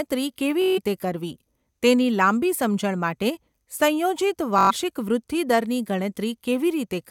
ગણતરી કેવી રીતે કરવી તેની લાંબી સમજણ માટે, સંયોજિત વાર્ષિક વૃદ્ધિ દરની ગણતરી કેવી રીતે